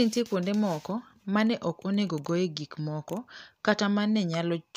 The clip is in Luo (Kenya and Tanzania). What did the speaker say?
nitie kuonde moko ma ne ok onego ogoye gik moko kata ma ne nyalo